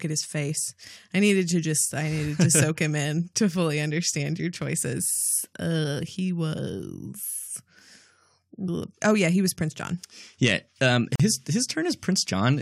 at his face. I needed to just I needed to soak him in to fully understand your choices. Uh he was oh yeah, he was Prince John. Yeah, um, his his turn as Prince John